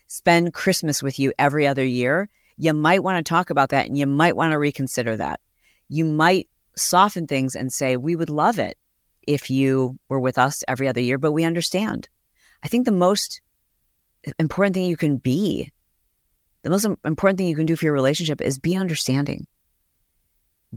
spend Christmas with you every other year, you might want to talk about that and you might want to reconsider that. You might soften things and say, we would love it if you were with us every other year, but we understand. I think the most important thing you can be the most important thing you can do for your relationship is be understanding.